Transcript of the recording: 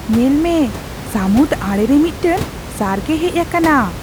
ᱧᱮᱞ ᱢᱮ ! ᱥᱟᱹᱢᱩᱫ ᱟᱲᱮ ᱨᱮ ᱢᱤᱫᱴᱟᱝ ᱥᱟᱨᱠᱼᱮ ᱦᱮᱡ ᱟᱠᱟᱱᱟ !